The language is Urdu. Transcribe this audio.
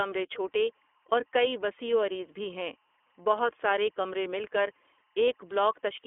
کمرے چھوٹئے اور کئی وسیع و عریض بھی ہیں بہت سارے کمرے مل کر ایک بلاک تشکیل